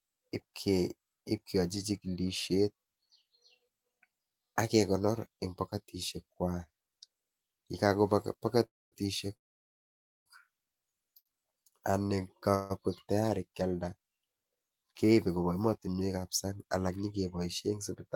ii keyachii chikilisheet ak kegonoor en poketisheek kwaak ye kakobaa paketisheek yaani kagoek tayari ibaak keyaldaa keibee kobaa ematinweek ab saang anan nyekebaisheen en